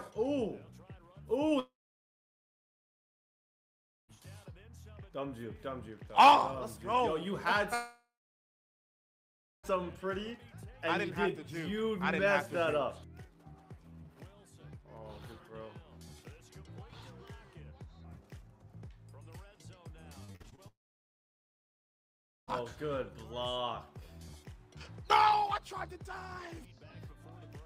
Ooh. Ooh, Dumb juke, dumb juke. Dumb, oh, ah, dumb let's juke. go. Yo, you had something pretty. And I didn't you did, to juke. You messed that juke. up. block. Oh, good block. No, I tried to dive.